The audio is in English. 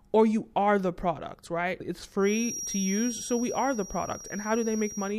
or you are the product, right? It's free to use. So we are the product. And how do they make money